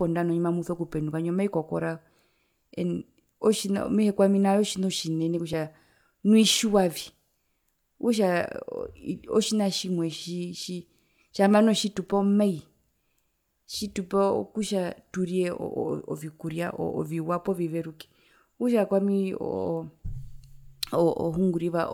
pondano ndjimamuzo kupenduka ndjo maikokora mehee kwami nao tjina otjinene mena nu itjiwavi okutja otjina tjimwe tjitji tji tjamba noho tjitupo mai tjitupa kutja turye ovikuria oviwa poo viveruke okutja kwami o o ohunguriva